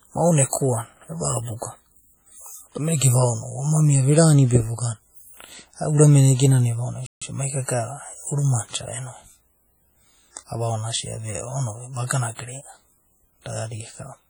moana ekuana, evabuga, urame da gevaoni’u oma mia, verani be vegana. A’a urame na egenana eva oniu, esia mai kagana e’u ruma nai isa eno. Avaone asia veo. onove vagana gera da adi ekava.